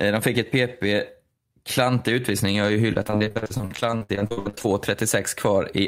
Eh, de fick ett PP, klantig utvisning. Jag har ju hyllat André Pettersson. Klantig, han tog den 2.36 kvar i